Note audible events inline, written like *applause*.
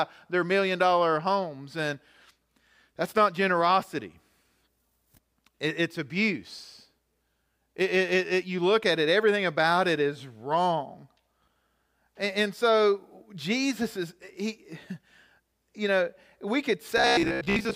their million dollar homes, and that's not generosity. It, it's abuse. It, it, it, you look at it, everything about it is wrong. And, and so Jesus is, he, *laughs* you know, we could say that Jesus